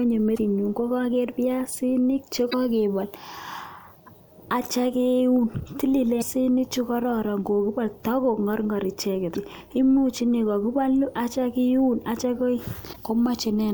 neganyo metinyu ko piasinik chekakepol atia keun. tililen piasinik chu kararan ako ngarngar icheket. imuche ne kokakipalu atiam kiun atia kooi omache nendet